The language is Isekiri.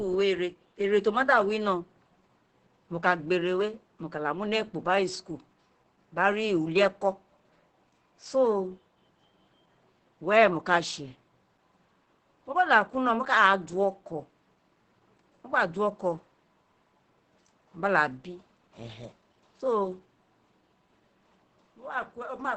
éré ti o ma da wino, mo ka gba éré wé mo laa da mu ni ekpo gba ré school gba ré ulieko so were mo ka sé mo gba da kuri ino mo káà do oko mo gba do oko mo gba da bi so ti mo gba